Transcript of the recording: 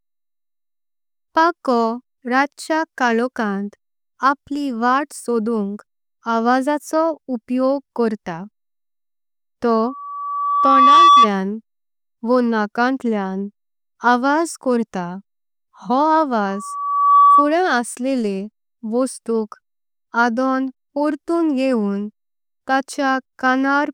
पाको रात्रेच्या कलोकांत आपली वाट सोडूनक आवाजाचो। उपयोग करता तो तोडांतलें वा नाकांतलें आवाज करता। हे आवाज फुडें आसलेले वस्तुक आदों परटून येवून ताच्या। कानार